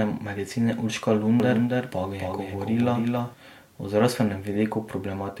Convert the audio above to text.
medicine Urška Lunder pa je govorila o zdravstvenem vidiku problematike.